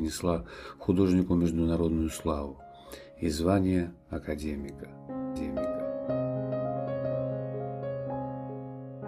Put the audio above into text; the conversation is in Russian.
принесла художнику международную славу и звание академика.